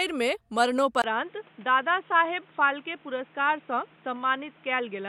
मरणोपरान्त दादा साहेब फाल्के पुरस्कारसँ सम्मानित कयल